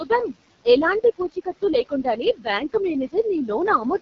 శుభం! ఎలాంటి పూచీకత్తు లేకుండానే బ్యాంకు మేనేజర్ నీ లోన్